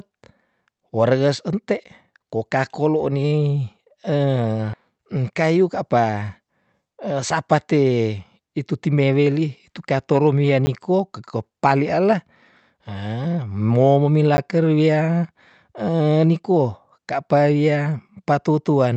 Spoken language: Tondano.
we reges ente ko ka kolo nih kayu ka pa sa pate itu timeweli tu katoro wia niko keko pali ala heh mwo memilah keru wia ni kuo ka pa wia patu- tua